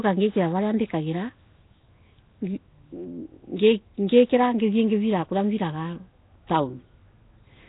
ngikira varia mbekagira ngevira kuria viraga taoni